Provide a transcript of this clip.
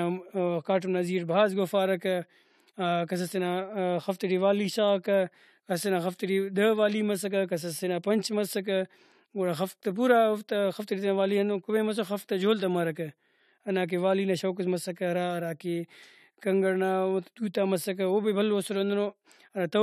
کاٹم نا زی اٹ بھاز گوفارکہ کسس تینا خف تے ٹی والی شاغاکہ اسٹ سے نا خفتے ٹی دہ والی مسکہ کس سے نا پنچ مسکہ گڑا خفک تہ پورا اوفتا خفتے ٹی تینا والی ہندن کبین مسکہ خفتا جول تمارکہ۔ ہندا کہ والی نا شوق ئس مسکہ ہرا ہراکہ کنگڑ او دوتا مسکہ اوبھی بھلو اسرہ ہندنو ہرا